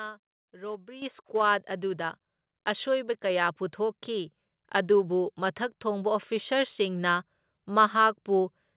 robbery ꯁꯀ꯭ꯋꯥꯗ ꯑꯗꯨꯗ ꯑꯁꯣꯢꯕ ꯀꯌꯥ ꯄꯨꯊꯣꯛꯈꯤ ꯑꯗꯨꯕꯨ ꯃꯊꯛꯊꯣꯡꯕ ꯑꯣꯐꯤꯁꯥꯔꯁꯤꯡꯅ ꯃꯍꯥꯛꯄꯨ